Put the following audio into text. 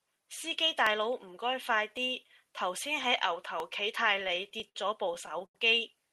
司機大佬唔該快啲，頭先喺牛頭啟泰里跌左部手機